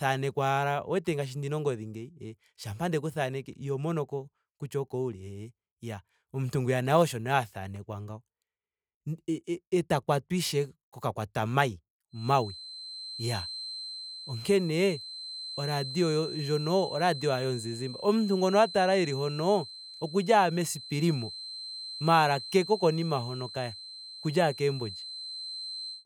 thanekwa owala. owu wete ngaashi ndina ongodhi ngeyi. shampa ndeku thaneke. iho mono ko kutya oko wuli? Iyaa omuntu ngwiya naye osho nee a thanekwa ngawo. Eta kwatwa ishewe kokakwatamayi mawi. Iyaa. Onkene oradio yo- ndjono oradio ashike yomuzizimbe. Omuntu ngono wa tala eli hono. okuli ashike mesipili mo. maara keko konima hono kaya. Okuli ashike kegumbo lye.